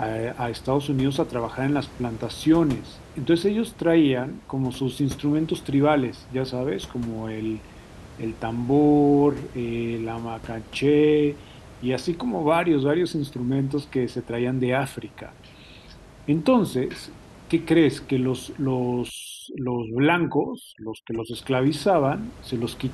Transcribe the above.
a, a Estados Unidos a trabajar en las plantaciones. Entonces ellos traían como sus instrumentos tribales, ya sabes, como el, el tambor, eh, la macaché y así como varios, varios instrumentos que se traían de África. Entonces, ¿qué crees? Que los, los, los blancos, los que los esclavizaban, se los